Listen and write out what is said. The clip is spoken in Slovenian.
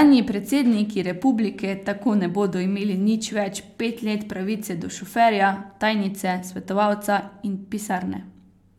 predsedniki republike tako ne bodo imeli nič več pet let pravice do šoferja, tajnice, svetovalca in pisarne.